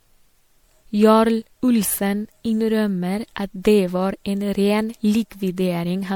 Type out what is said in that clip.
Jarl Olsen innrømmer at det var en ren likvidering